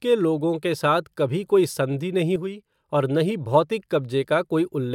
के लोगों के साथ कभी कोई संधि नहीं हुई और न ही भौतिक कब्जे का कोई